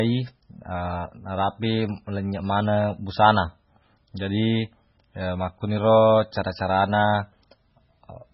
uwai narapi lenynyeq maneng busana. Jadi ya makkuniro cara-carana